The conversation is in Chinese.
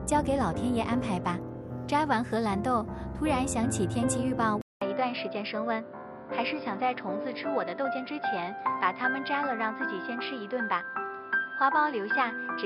交给老天爷安排吧。摘完荷兰豆，突然想起天气预报未来一段时间升温，还是想在虫子吃我的豆尖之前把它们摘了，让自己先吃一顿吧。花苞留下，只